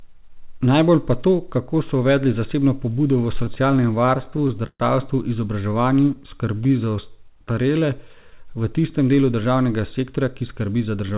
Najbolj pa to, kako so uvedli zasebno pobudo v socialnem varstvu, zdravstvu, izobraževanju, skrbi za ostarele, v tistem delu državnega sektorja, ki skrbi za